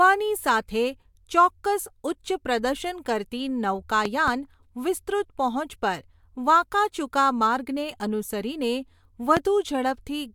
હવાની સાથે, ચોક્કસ ઉચ્ચ પ્રદર્શન કરતી નૌકાયાન વિસ્તૃત પહોંચ પર વાંકાચૂકા માર્ગને અનુસરીને વધુ ઝડપથી